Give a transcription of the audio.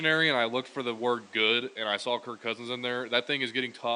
dictionary and I looked for the word good and I saw Kirk Cousins in there, that thing is getting tossed